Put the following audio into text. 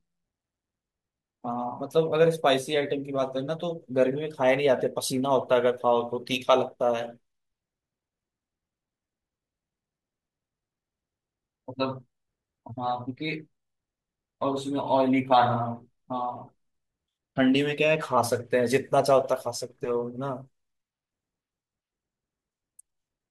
हाँ मतलब अगर स्पाइसी आइटम की बात करें ना तो गर्मी में खाए नहीं जाते पसीना होता है अगर खाओ तो तीखा लगता है मतलब हाँ क्योंकि और उसमें ऑयली खाना हाँ ठंडी में क्या है खा सकते हैं जितना चाहो उतना खा सकते हो है ना